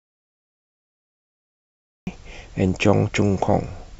and Cheong Choong Kong